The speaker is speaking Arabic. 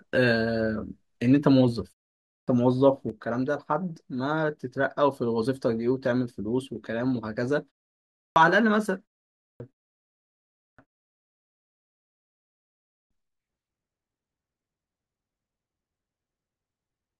آه ان انت موظف موظف والكلام ده لحد ما تترقى في وظيفتك دي وتعمل فلوس وكلام وهكذا وعلى الاقل مثلا ايوه